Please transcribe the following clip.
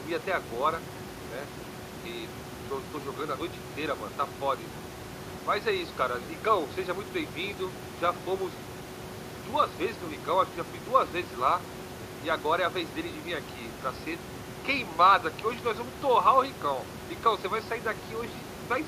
até agora, né? Que tô, tô, jogando a noite inteira, mano. Tá foda, irmão. Mas é isso, cara. Ricão, seja muito bem-vindo. Já fomos duas vezes no Ricão, acho que já fui duas vezes lá. E agora é a vez dele de vir aqui para ser queimado aqui. Hoje nós vamos torrar o Ricão. Ricão, você vai sair daqui hoje nas